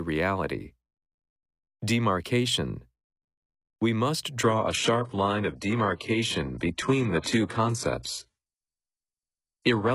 reality. Demarcation. We must draw a sharp line of demarcation between the two concepts.